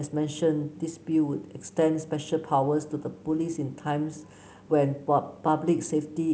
as mentioned this Bill would extend special powers to the police in times when public safety